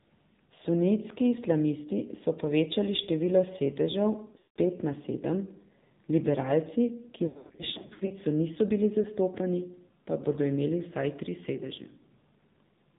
Sunitski islamisti so povečali število sedežev pet na sedem, liberalci, ki v prejšnjem sklicu niso bili zastopani, pa bodo imeli vsaj tri sedeže.